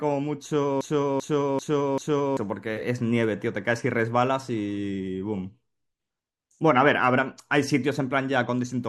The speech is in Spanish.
como mucho, eso, porque es nieve, tío, te caes y resbalas y boom. Bueno, a ver, habrá, hay sitios en plan ya con distintos